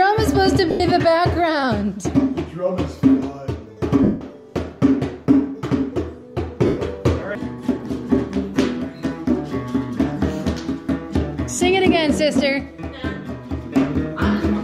drum is supposed to be the background. The drum is Sing it again, sister.